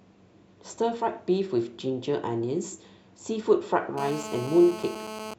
stir fry beef with Ginger Onions seafood Fried Rice and mooncake